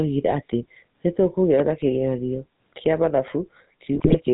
oigire atĩ nĩ tũkũgĩa na kĩgeranio kĩa mathabu kiumia